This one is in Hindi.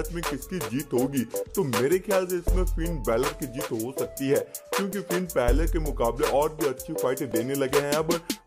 मैच में किसकी जीत होगी तो मेरे ख्याल से इसमें फिन बैलर की जीत हो सकती है क्योंकि फिन पहले के मुकाबले और भी अच्छी फाइट देने लगे हैं अब